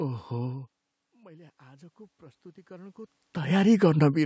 ओहो! मैले आजको प्रस्तुतीकरणको तयारी गर्न